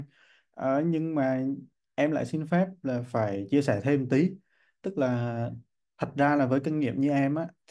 Ờ, nhưng mà em lại xin phép là phải chia sẻ thêm tí. Tức là thật ra là với kinh nghiệm như em á